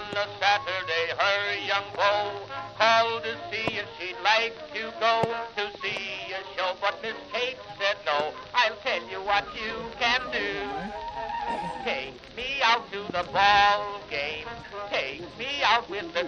a Saturday, her young beau called to see if she'd like to go to see a show, but Miss Kate said no. I'll tell you what you can do. Take me out to the ball game. Take me out with the